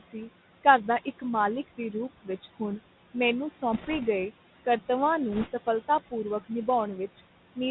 ਤੁਸੀਂ ਘਰ ਦਾ ਇਕ ਮਾਲਕ ਦੇ ਰੂਪ ਵਿੱਚ ਹੁਣ ਮੈਨੂੰ ਸੌਂਪੇ ਗਏ ਕਰਤੱਵਾਂ ਨੂੰ ਸਫ਼ਲਤਾਪੂਰਵਕ ਨਿਭਾਉਣ ਵਿੱਚ ਮੇਰੇ